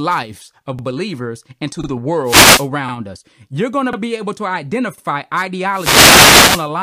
lives of believers and to the world around us. You're going to be able to identify ideologies that don't